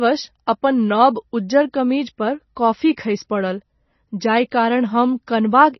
अपन नव उज्जर कमीज पर कॉफी खसि पड़ल जाहि कारण हम कनबाक